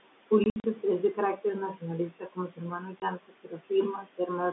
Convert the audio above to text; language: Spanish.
Ulises es de carácter nacionalista como su hermano Ollanta pero afirma ser "más